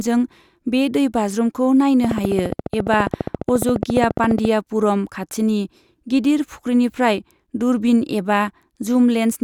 बे दै बाज्रुमखौ नायनो हायो, एबा अजगियापान्डियापुरम खाथिनि गिदिर फुख्रिनिफ्राय दूरबीन एबा जुम लेन्सनि